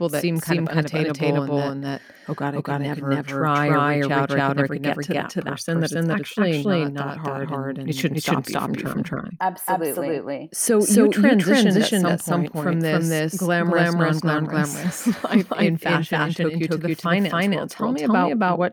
that seem kind of unattainable and that, oh God, I could never try or reach out or I could never get to that person, that it's actually not that hard and it shouldn't stop you from trying. Absolutely. So you transitioned at some point from this glamorous, non-glamorous life in fashion in Tokyo to the finance world. Tell me about